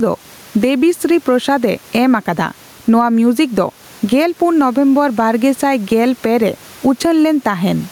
ᱫᱚ ᱫᱮᱣᱤ ᱥᱨᱤ ᱯᱨᱚᱥᱟᱫᱽ ᱮ ᱮᱢ ᱟᱠᱟᱫᱟ᱾ ᱱᱚᱣᱟ ᱢᱭᱩᱡᱤᱠ ᱫᱚ ᱜᱮᱞ ᱯᱩᱱ ᱱᱚᱣᱮᱢᱵᱟᱨ ᱵᱟᱨᱜᱮᱥᱟᱭ ᱜᱮᱞ ᱯᱮ ᱨᱮ ᱩᱪᱷᱟᱹᱱ ᱞᱮᱱ ᱛᱟᱦᱮᱱ᱾